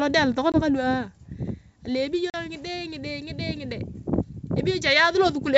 alodee alutokana kalua alu abeyo ngide ngide ngide, ebeyo cha yasi losukul be